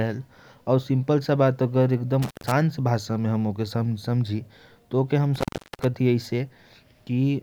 है। एकदम आसान भाषा में कहें तो, यह